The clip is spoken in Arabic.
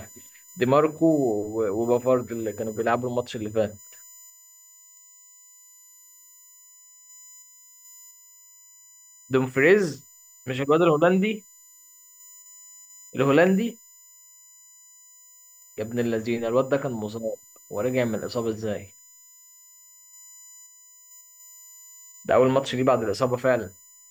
دي ماركو و- وبافارد اللي كانوا بيلعبوا الماتش اللي فات دومفريز مش الواد الهولندي الهولندي يا ابن اللذينه الواد ده كان مصاب ورجع من الاصابه ازاي ده اول ماتش ليه بعد الاصابه فعلا